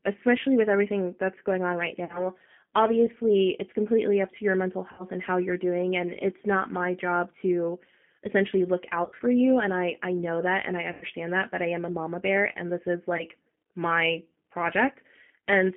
especially with everything that's going on right now, obviously it's completely up to your mental health and how you're doing. And it's not my job to essentially look out for you. And I, I know that and I understand that, but I am a mama bear and this is like my project. And